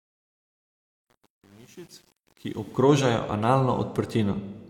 se kaže tudi v napetosti mišic, ki obkrožajo analno odprtino.